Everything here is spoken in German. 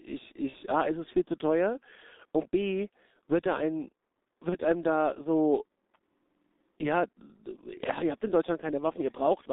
ich, ich, A, ist es viel zu teuer und B, wird da ein, wird einem da so, ja, ja, ihr habt in Deutschland keine Waffen, ihr braucht